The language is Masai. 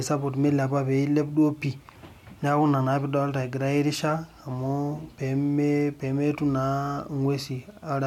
support pee ilep duo pii. Neeku ina naa pee idolita egirai airishaa amu peemetum naa inkuesi ore